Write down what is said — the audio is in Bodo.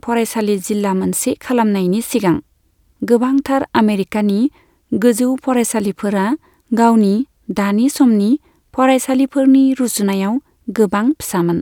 फरायसालि जिल्ला मोनसे खालामनायनि सिगां, गोबांथार आमेरिकानि गोजौ फरायसालिफोरा गावनि दानि समनि फरायसालिफोरनि रुजुनायाव गोबां फिसामोन।